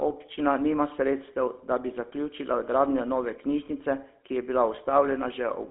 občina nima sredstev, da bi zaključila gradnjo nove knjižnice, ki je bila ustavljena že